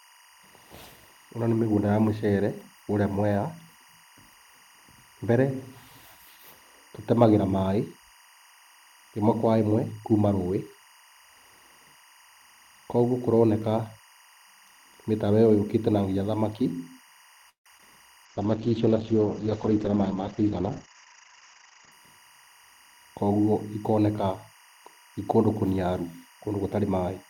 Ĩno nĩ mĩgũnda ya mĩcere kũrĩa mweya. Mbere tũtemagĩra maaĩ ĩmwe kwa ĩmwe kuuma rũĩ. Kwoguo kũĩroneka mĩtaro ĩyo ĩũkĩte na nginagia thamaki, thamaki icio na cio igakorũo citarĩ na maaĩ makũigana kwoguo ikoneka i kũndũ kũniaru kũndũ gũtarĩ maaĩ.